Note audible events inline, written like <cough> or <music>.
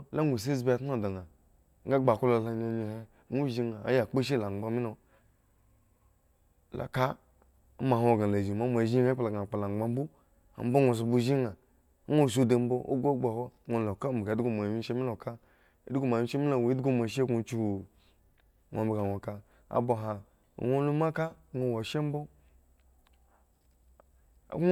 la ŋwo si ezbietno dan nga ba klo lo nyenye he ŋwo nha aya kpo zhi la angbaŋ milo laka moa hwon baŋ la zhi moa la moa la zhi nha ekpla baŋ la epo la angbaŋ mbo mbo ŋwo sha mbo zhi nha ekpla baŋ la kpo la angbaŋ mbo mbo ŋwo sha mbo la zhi nha ŋwo ya sidi mbo <unintelligible> hwo ŋuro la ka bhga endhgomowyen she milo ka, endhgo moawyenshe mi l awo end hgo moashe gŋo kyu ŋuro bhgs nhsks bs hs ŋwo luma ka me wo shyembo <unintelligible>